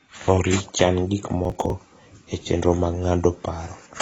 Olly chan gik moko e chenro mag ng'ado paro